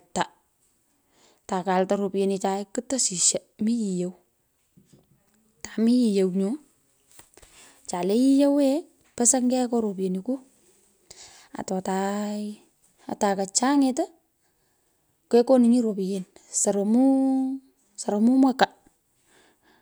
ta kalta ropyenicha kutosisho mii yiyow atamii yiyow nyu, che le yiyowee posoiu kei nyo ropyeniku ato tai kachang'it kekoninyi, ropiyen soromu mwaka,